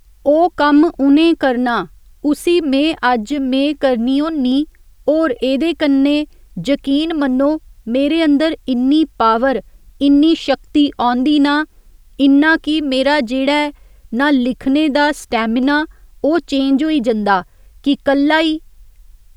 ओह् कम्म उ'नें करना उसी मे अज्ज में करनी होन्नी होर एह्दे कन्ने जकीन मन्नो मेरे अंदर इन्नी पावर इन्नी शक्ति औंदी ना इन्ना कि मेरा जेह्ड़ा ऐ ना लिखने दा स्टैमिना ओह् चेंज होई जंदा कि कल्ला ई